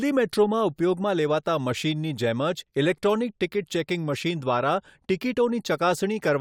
દિલ્હી મેટ્રોમાં ઉપયોગમાં લેવાતા મશીનની જેમ જ ઈલેક્ટ્રોનિક ટિકિટ ચેકિંગ મશીન દ્વારા ટિકિટોની ચકાસણી